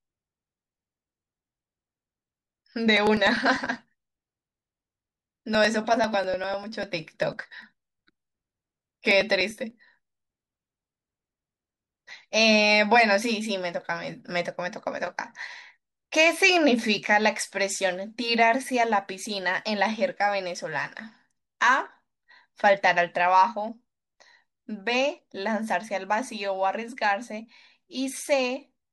de una. No, eso pasa cuando uno ve mucho TikTok. Qué triste. Eh, bueno, sí, sí, me toca, me, me toca, me toca, me toca. ¿Qué significa la expresión tirarse a la piscina en la jerga venezolana? A, faltar al trabajo. B, lanzarse al vacío o arriesgarse. Y C,